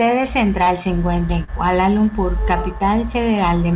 sede central se encuentra en Kuala Lumpur, capital federal de